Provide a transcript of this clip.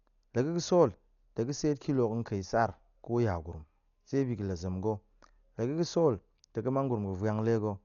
la ga̱ ga̱ sol tong ga̱ seet kilo hok tong kai saar ko yagurum se bi ga̱ la zem ga̱, la ga̱ ga̱ sol, tong ga̱ mang gurum ga̱ vwan le ga̱,